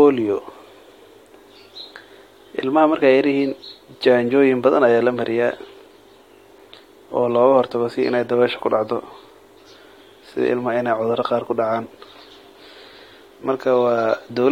polio, ilmaxaa markay yarhiyin janjoyin badan aya lamariyaa, oo logaxortago sidii inay dawesha kudacdo, sidii ilmaha inay cudura qaar kudacan, marka wa